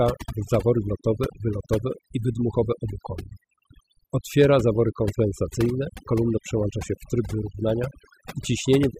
zawory wlotowe, wylotowe i wydmuchowe obu kolumn. Otwiera zawory kompensacyjne, kolumna przełącza się w tryb wyrównania i ciśnienie w